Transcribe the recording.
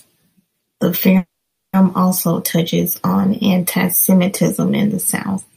The film also touches on anti-semitism in the South.